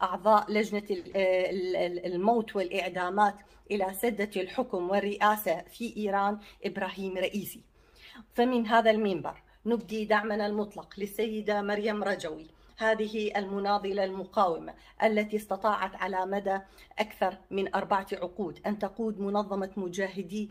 أعضاء لجنة الموت والإعدامات إلى سدة الحكم والرئاسة الرئاسة في إيران إبراهيم رئيسي فمن هذا المنبر نبدي دعمنا المطلق للسيدة مريم رجوي هذه المناضلة المقاومة التي استطاعت على مدى أكثر من أربعة عقود أن تقود منظمة مجاهدي